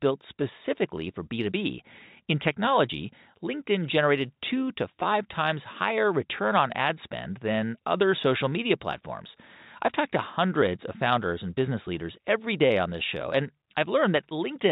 built specifically for B2B. In technology, LinkedIn generated two to five times higher return on ad spend than other social media platforms. I've talked to hundreds of founders and business leaders every day on this show, and I've learned that LinkedIn